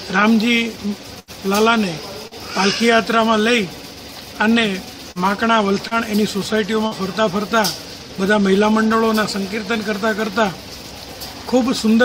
રામજી લાલાને પાલખી યાત્રામાં લઈ અને માકણા વલથાણ એની સોસાયટીઓમાં ફરતા ફરતા બધા મહિલા મંડળોના સંકીર્તન કરતાં કરતાં ખૂબ સુંદર